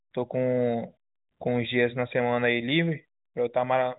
tô com, com os dias na semana aí livre, pra eu estar mara,